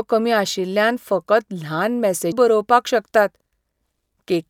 कमी आशिल्ल्यान फकत ल्हान मॅसेजूच बरोवपाक शकतात.